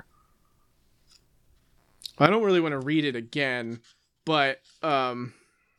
I don't really want to read it again, but um